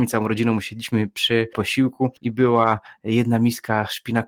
całą rodziną, usiedliśmy przy posiłku i była jedna miska szpinakowego